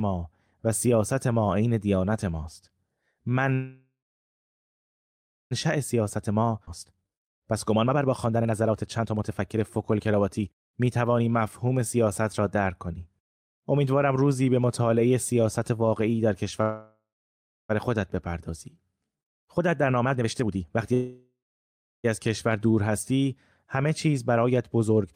ما و سیاست ما عین دیانت ماست. منشأ سیاست ما ماست. پس گمان مبر با خواندن نظرات چند تا متفکر فکل کراواتی می توانی مفهوم سیاست را درک کنی. امیدوارم روزی به مطالعه سیاست واقعی در کشور خودت بپردازی. خودت در نامد نوشته بودی وقتی از کشور دور هستی همه چیز برایت بزرگتر